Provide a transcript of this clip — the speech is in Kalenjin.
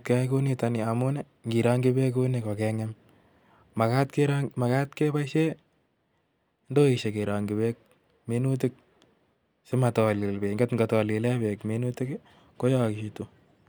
keyai kounitok nii, ngamun ingerokyii beek kounitok nii ko kakingeem, makat keboishien indoisiek kerongyii beek minutiik simatolileen beek, ngamu ingotolileen beek minutiik I koyaakitun.